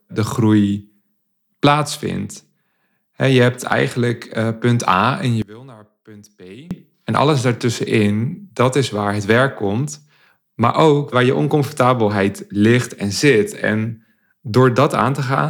de groei plaatsvindt je hebt eigenlijk eh, punt A en je wil naar punt B. En alles daartussenin, dat is waar het werk komt. Maar ook waar je oncomfortabelheid ligt en zit. En door dat aan te gaan,